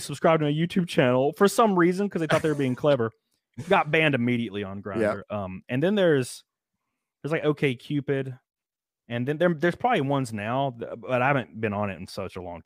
subscribe to my YouTube channel." For some reason, because they thought they were being clever, got banned immediately on Grindr. Um, and then there's there's like OkCupid, and then there, there's probably ones now, but I haven't been on it in such a long